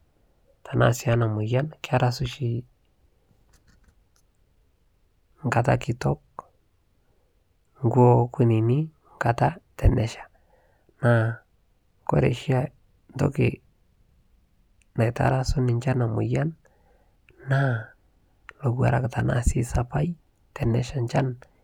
tanaa si ana moyan kerasu shi nkata kitok nkuo kunini nkata tenesha naa kore shi ntoki naitarasu ninshe ana moyan naa lowarak tanaa sii sapai tenesha nchan